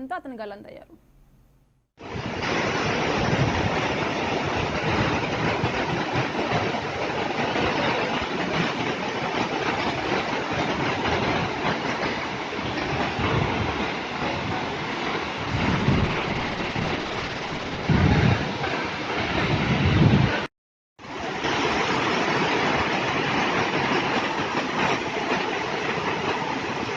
అతను గల్లంతయ్యారు